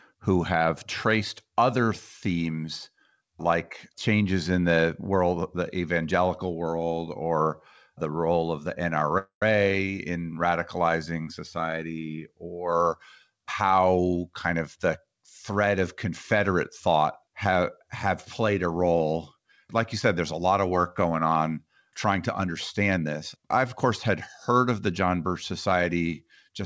who have traced other themes like changes in the world, the evangelical world, or the role of the NRA in radicalizing society, or how kind of the thread of Confederate thought have have played a role like you said, there's a lot of work going on trying to understand this. I, of course, had heard of the John Birch Society just